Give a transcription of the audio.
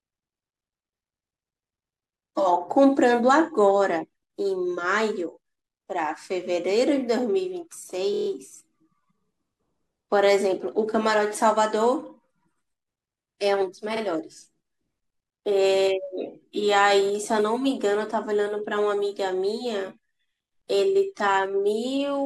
Ó, comprando agora, em maio para fevereiro de dois mil e e vinte e seis por exemplo, o Camarote Salvador é um dos melhores. E aí, se eu não me engano, eu tava olhando para uma amiga minha, ele tá mil